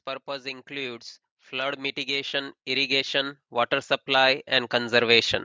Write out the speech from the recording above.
purpose includes flood mitigation, irrigation, water supply and conservation.